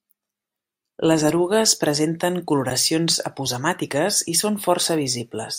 Les erugues presenten coloracions aposemàtiques i són força visibles.